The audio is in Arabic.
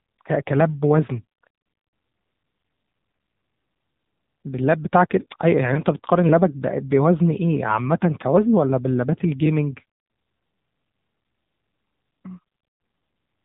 ك- كلاب بوزن باللاب بتاعك ايوه يعني انت بتقارن لابك ب- بوزن ايه عامة كوزن ولا باللابات الجيمنج